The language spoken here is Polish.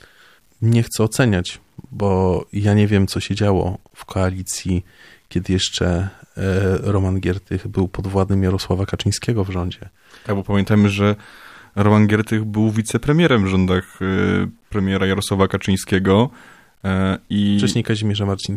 Nie chcę oceniać, bo ja nie wiem, co się działo w koalicji, kiedy jeszcze e, Roman Giertych był podwładnym Jarosława Kaczyńskiego w rządzie. Tak, bo pamiętajmy, że Roman Giertych był wicepremierem w rządach e, premiera Jarosława Kaczyńskiego, E, I wcześniej Kazimierza